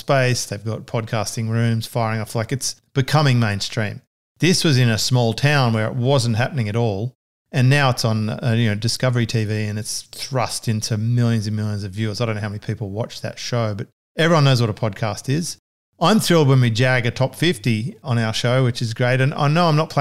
space they've got podcasting rooms firing off like it's becoming mainstream this was in a small town where it wasn't happening at all and now it's on uh, you know discovery tv and it's thrust into millions and millions of viewers i don't know how many people watch that show but everyone knows what a podcast is I'm thrilled when we jag a top 50 on our show, which is great. And I know I'm not